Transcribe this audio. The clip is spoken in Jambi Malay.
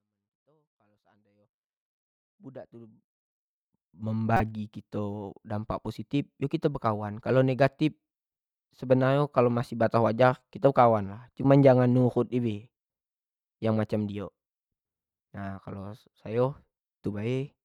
kenyamanan kito kalo seandai nyo budak itu pula membagi kito dampak postif yo kito bekawan, kalo negative sebanr nyo kalau masaih batas wajar kito bekawan lah, cuma jangan nurut be yang macam dio, nah kalo sayo itu bae